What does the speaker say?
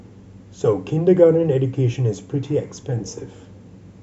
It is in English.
so kindergarten education is pretty expensive